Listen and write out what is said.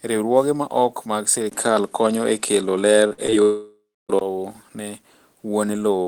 Riwruoge ma ok mag sirkal konyo e kelo ler e yor lowo ne wuome lowo